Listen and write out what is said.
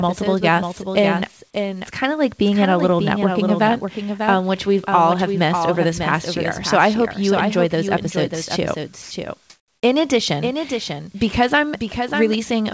episodes with multiple guests, and it's kind of like being at a little networking event, um, which we've all have missed over this past year. So I hope you enjoy those episodes too. In addition, because I'm releasing